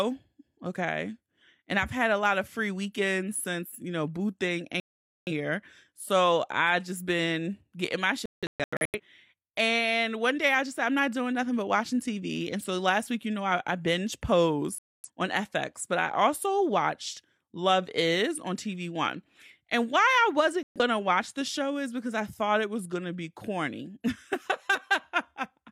okay? And I've had a lot of free weekends since, you know, Boo Thing ain't here. So I just been getting my shit together, right? And one day I just I'm not doing nothing but watching TV. And so last week, you know, I, I binged Pose on FX, but I also watched Love Is on TV One. And why I wasn't going to watch the show is because I thought it was going to be corny.